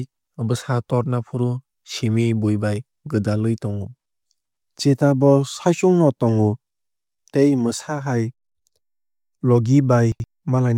bswsa tornafru simi buibai gwdalwui tongo. Chita bo saichung no tongo tei mwsa hai logi bai